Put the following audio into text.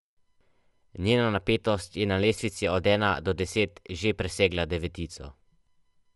Njena napetost je na lestvici od ena do deset že presegla devetico.